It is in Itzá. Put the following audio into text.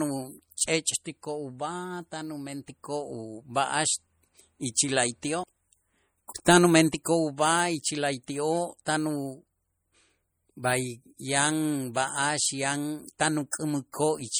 uch'ech'tikoo' ub'aj tan umentikoo' ub'a'ax ichil la'ayti'oo', tan umentikoo' ub'ay ichil la'ayti'oo' tan u b'ay yan b'a'ax yan tan uk'ämikoo' ichil